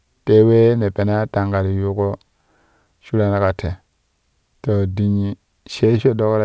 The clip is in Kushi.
te wee ne peraa tanga fi yuuƙo shirau ka te, to dinnyi she sho ɗok ti ta